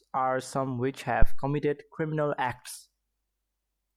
are some which have committed criminal acts.